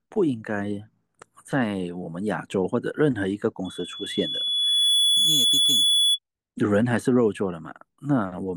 不应该在我们亚洲或者任何一个公司出现的，因为毕竟人还是肉做的嘛，那我